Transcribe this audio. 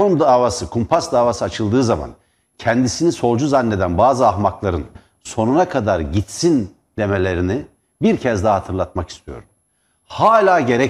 davası, kumpas davası açıldığı zaman kendisini solcu zanneden bazı ahmakların sonuna kadar gitsin demelerini bir kez daha hatırlatmak istiyorum hala gerekçe